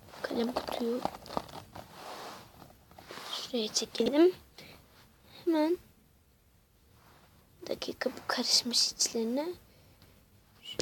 Kalem kutuyu şuraya çekelim. Hemen dakika bu karışmış içlerine. Şu,